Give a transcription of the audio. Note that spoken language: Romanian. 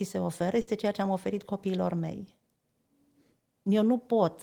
se oferă este ceea ce am oferit copiilor mei. Eu nu pot